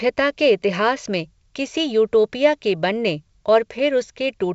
सभ्यता के इतिहास में, किसी यूटोपिया के बनने, और फिर उसके